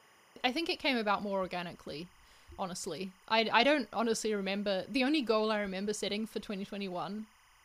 I think it came about more organically honestly. I, I don't honestly remember. The only goal I remember setting for 2021,